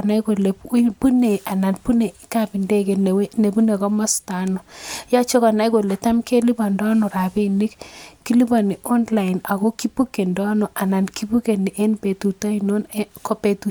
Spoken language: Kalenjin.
konai kole bune kapindege nebune komosta ano. Yoche konai kole tam kelipondono rabinik, kiliponi online ago kibukendo, anan kibukeni en betut ainon, ko betushek